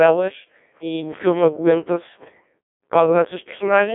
elas, e o filme aguenta-se por causa dessas personagens.